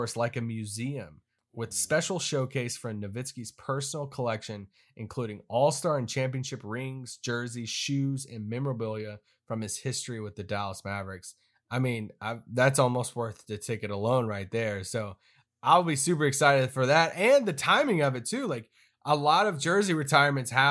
like a museum with mm. special showcase from Nowitzki's personal collection, including All Star and Championship rings, jerseys, shoes, and memorabilia from his history with the Dallas Mavericks. I mean, I've, that's almost worth the ticket alone right there. So I'll be super excited for that and the timing of it too. Like a lot of jersey retirements